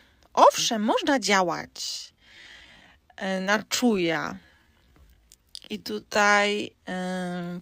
owszem, można działać e, na czuja, i tutaj y,